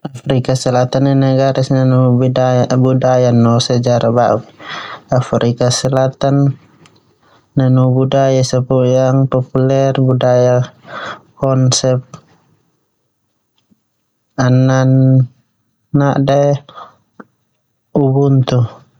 Afrika selatan ia nanu sejarah no budaya ba'uk. Afrika selatan nanu budaya esa populer budaya konsep q nade ubuntu.